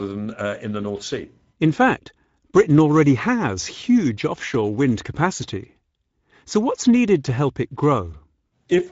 than uh, in the North Sea. In fact, Britain already has huge offshore wind capacity. So, what's needed to help it grow? If